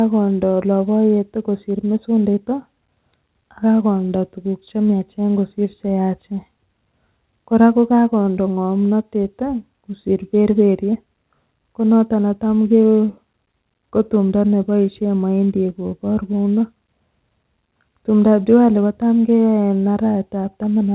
Kole kakondo ngamnatet kosir perperyet akotam koipeee